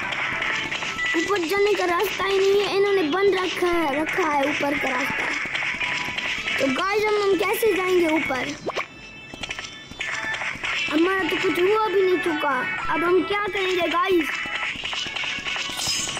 ऊपर जाने का रास्ता ही नहीं है इन्होंने बंद रखा है रखा है ऊपर का रास्ता तो गाइस हम हम कैसे जाएंगे ऊपर हमारा तो कुछ हुआ भी नहीं चुका अब हम क्या करेंगे गाइस